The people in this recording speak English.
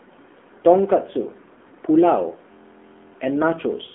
Tonkatsu Pulao and Nachos